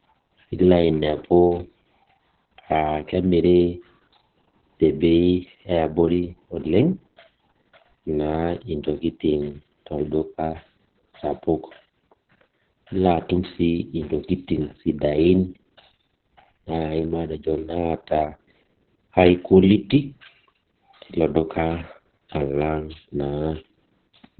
ilainepu aa kemiri tebei eabori intokitin tolduka sapuk ilobatum si ntokitin sidain nai matejo naata high quality tilo duka alang